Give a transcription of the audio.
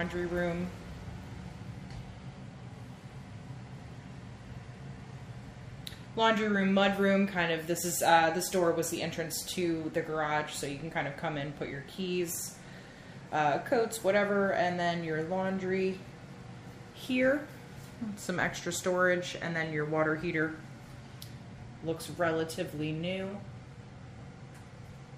laundry room laundry room, mud room, kind of this is uh, this door was the entrance to the garage, so you can kind of come in, put your keys, uh, coats, whatever, and then your laundry here, some extra storage, and then your water heater looks relatively new.